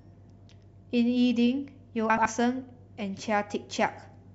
Ying E Ding Yeo Ah Seng and Chia Tee Chiak